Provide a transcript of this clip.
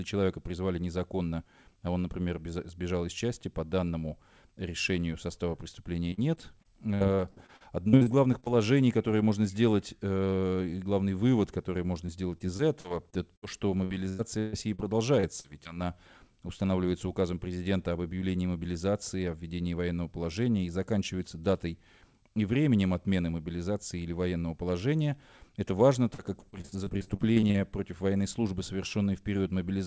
человека призвали незаконно, а он, например, сбежал из части, по данному решению состава преступления нет. Э, одно из главных положений, которое можно сделать, э, главный вывод, который можно сделать из этого, это то, что мобилизация в России продолжается, ведь она устанавливается указом президента об объявлении мобилизации, о введении военного положения и заканчивается датой и временем отмены мобилизации или военного положения. Это важно, так как за преступления против военной службы, совершенные в период